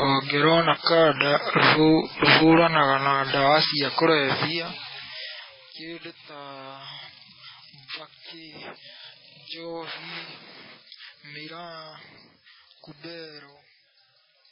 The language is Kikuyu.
Rũhonge rwa NACADA rũhũranaga na ndawa cia kũrebia, kĩndũ ta mbakĩ, njohi, mĩraa, kumbero,